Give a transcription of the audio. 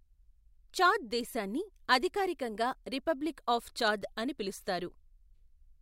Chad దేశాన్ని అధికారికంగా republic of Chad అని పిలుస్తారు.